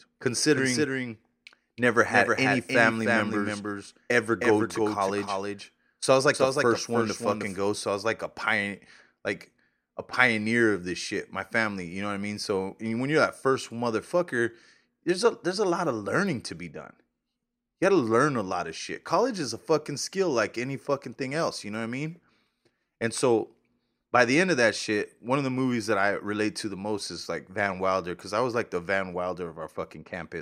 considering never had any family members ever go to college so I was like the first one to fucking go. So I was like a pioneer, like a pioneer of this shit. My family, you know what I mean. So when you're that first motherfucker, there's a there's a lot of learning to be done. You got to learn a lot of shit. College is a fucking skill like any fucking thing else. You know what I mean? And so by the end of that shit, one of the movies that I relate to the most is like Van Wilder because I was like the Van Wilder of our fucking campus,